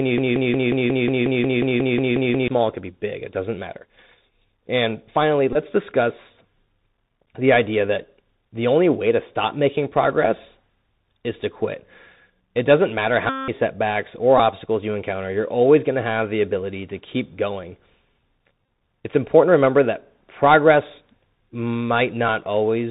small, it could be big, it doesn't matter. And finally, let's discuss the idea that the only way to stop making progress is to quit. It doesn't matter how setbacks or obstacles you encounter, you're always going to have the ability to keep going. It's important to remember that progress might not always